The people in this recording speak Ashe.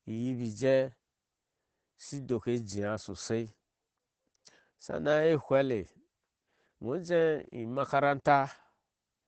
uyibijee ushi doke jeea shoshai, sannan a hwelle go jee imakaranta,